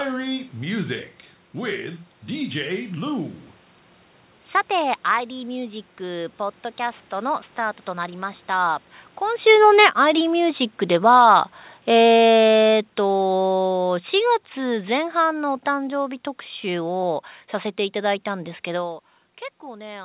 Irie Music with DJ Lou さて、ID ミュージックポッドキャストのスタートとなりました。今週のね、ID ミュージックでは、えー、っと、4月前半のお誕生日特集をさせていただいたんですけど、結構ね、あ